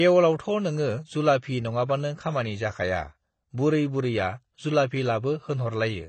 देवलावथ' नोङो जुलाफि नङाबानो खामानि जाखाया बुरै बुरैया जुलाफि लाबो होनहरलायो।